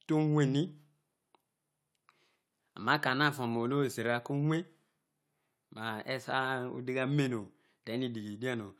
tower; aroina kaa hava lo ezria kovve, ezo odigharoen obh, unen bhogh edian